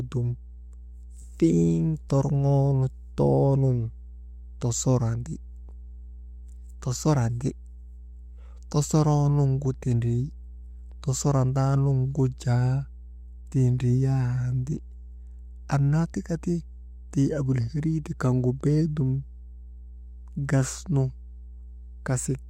dum fiiŋ torŋoonu too nun tosorandi, tosorandi, tosoroonuŋgu tindrii, tosorandaanuŋgu jaa tindriyandi, annaa tika ka ti tii abilheriide kaŋgu beedum gasnu kasik